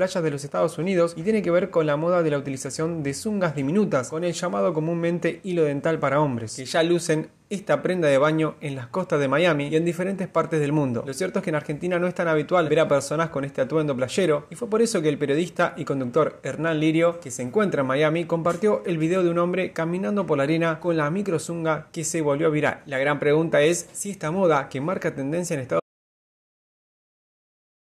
playas de los Estados Unidos y tiene que ver con la moda de la utilización de zungas diminutas, con el llamado comúnmente hilo dental para hombres, que ya lucen esta prenda de baño en las costas de Miami y en diferentes partes del mundo. Lo cierto es que en Argentina no es tan habitual ver a personas con este atuendo playero y fue por eso que el periodista y conductor Hernán Lirio, que se encuentra en Miami, compartió el video de un hombre caminando por la arena con la microzunga que se volvió a viral. La gran pregunta es si esta moda que marca tendencia en Estados